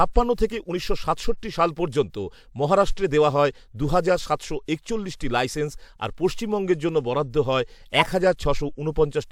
ছাপান্ন থেকে উনিশশো সাতষট্টি সাল পর্যন্ত মহারাষ্ট্রে দেওয়া হয় দুহাজার সাতশো একচল্লিশটি লাইসেন্স, আর পশ্চিমবঙ্গের জন্য বরাদ্দ হয় এক হাজার ছশো ঊনপঞ্চাশটি